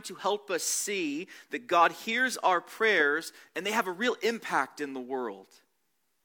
to help us see that God hears our prayers and they have a real impact in the world.